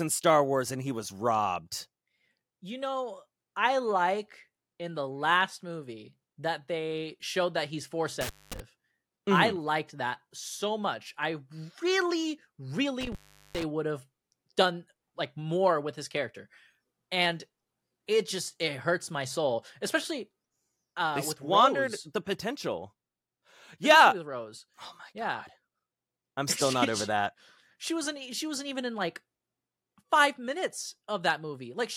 in Star Wars, and he was robbed. You know, I like in the last movie that they showed that he's force sensitive. Mm-hmm. I liked that so much. I really, really would have done like more with his character. And it just it hurts my soul. Especially uh, with Wandered Rose. the potential. yeah, with Rose. Oh my yeah. god, I'm still not over that. She wasn't. She wasn't even in like five minutes of that movie. Like she